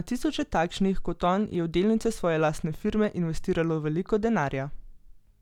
tisoče takšnih kot on je v delnice svoje lastne firme investiralo veliko denarja.